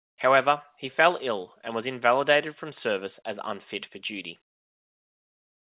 However, he fell ill and was invalided from service as unfit for duty.